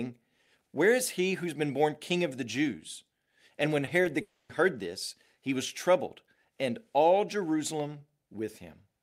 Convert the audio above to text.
Where is he who's been born king of the Jews? And when Herod the heard this, he was troubled, and all Jerusalem with him.